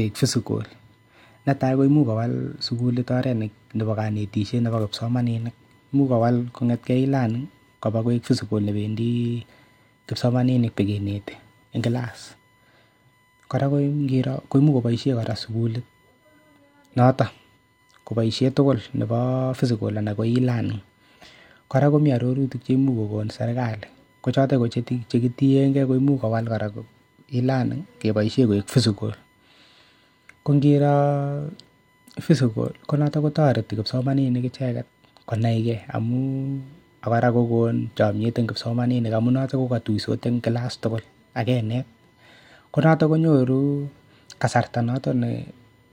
koek physical netai ko imuuch kowal sukulit oret nebo kanetishet nebo kipsomaninik muuch kowal kong'etgei e-learning koba koek physical nependi kipsomaninik pikeneti eng' kilas kora ko ngiro ko muuch koboishe kora sukulit noto koboishe tugul nebo physical anan ko e-learning kora komi arorutik chemuch kokonu serikali ko choto ko chekitiengei ko imuuch kowal kora e-learning keboishe koek physical ko ngiro physical ko notok kotoreti kipsomaninik icheget konaigei akora kokonu chomyet eng' kipsomaninik amun noto kokatuosot eng' kilas tugul akenet ko noto konyoru kasarta noto